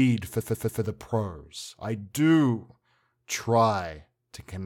bleed for the pros. I do try to